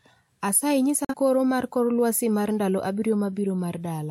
Asayi nyisa koro mar kor lwasi mar ndalo abiriyo mabiro mar dala